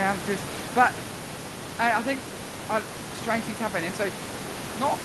around the twist. But I think I, uh, strange things happen. And so not